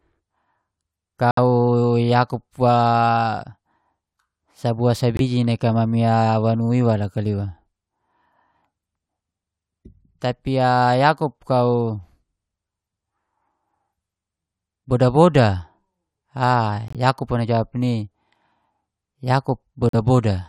kau yakup sabua sabiji nai ka mami wanua iwa loka liwa. Tapi yakup kau boda-boda, yakup najawab ni yakup boda-boda.